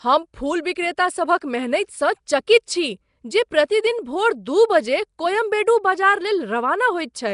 हम फूल विक्रेतासभक मेहनतिसँ चकित छी जे प्रतिदिन भोर दू बजे कोयम्बेडु बाजार लेल रवाना होइत छथि।